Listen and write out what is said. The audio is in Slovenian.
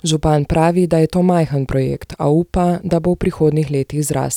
Župan pravi, da je to majhen projekt, a upa, da bo v prihodnjih letih